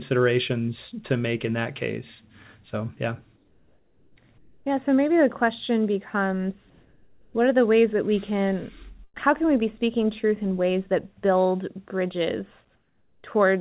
considerations to make in that case so yeah yeah so maybe the question becomes what are the ways that we can how can we be speaking truth in ways that build bridges towards